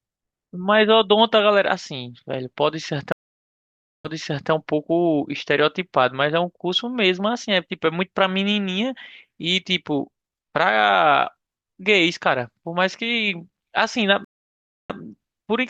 Mas odonto, a galera, assim, velho, pode ser até um pouco estereotipado, mas é um curso mesmo, assim, é tipo, é muito pra menininha e tipo, pra gays, cara. Por mais que, assim, na- por